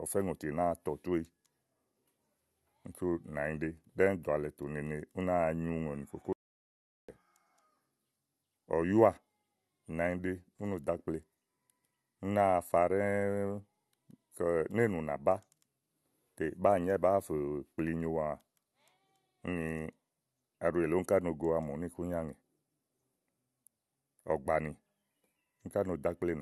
ɔfɛ́ ŋòti nàáa ta ùtúéyi súù nànyiɖe blɛ̀ɛ alɛ tòo nene ígbɔ úni wa nyu ùŋò ni kòkóò ɔ̀yúà, nànyiɖe ú no ɖò ákple. úni ú náa fa ɖɛ́ɛ́ néènù nà bá. tè báà fè kpli nyoà tè aɖu èle úniká no go amù níìkú nya ŋè ɔ̀gbànì úni ká no dò ákple